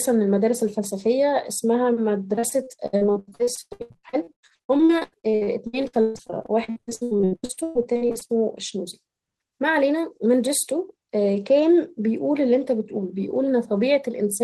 من المدارس الفلسفية اسمها مدرسة آه، المنطقية الصينية حلو هما آه، اتنين فلاسفة واحد اسمه منجستو والتاني اسمه شنوزي ما علينا منجستو آه، كان بيقول اللي انت بتقول بيقول ان طبيعة الانسان